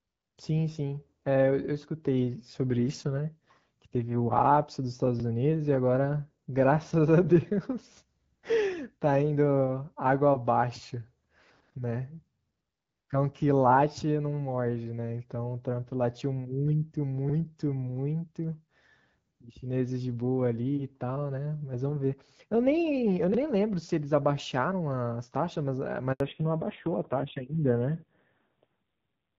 Sim, sim. É, eu, eu escutei sobre isso, né? Que teve o ápice dos Estados Unidos e agora, graças a Deus, tá indo água abaixo, né? Cão que late não morde, né? Então o Trump latiu muito, muito, muito. Chineses de boa ali e tal, né? Mas vamos ver. Eu nem, eu nem lembro se eles abaixaram as taxas, mas, eh, mas acho que não abaixou a taxa ainda, né?